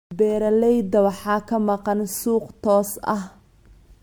Beeralayda waxaa ka maqan suuq toos ah.